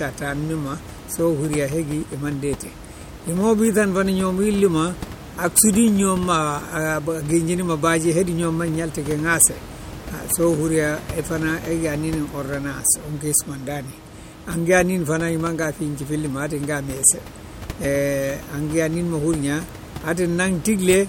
ataanni ma so uhúri yaa he gí hima ndéete. Hima ubiiŧani fana ñoom willi ma, a gsúdin ñoom ma gijiini ma baaji héde ñoom ma nyalte giŋaase so so uhúri yaa fana he ga anín ordonas, ungiisima ndaani. Anga anín ma, hi ma nga a fiiji filli ma, aa ttin ga ameese. Angí anín ma húri yaa aa tti naŋ tigle,